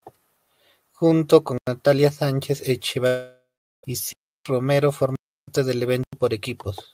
Junto con Natalia Sánchez Echeverri y Sigrid Romero formó parte del evento por equipos.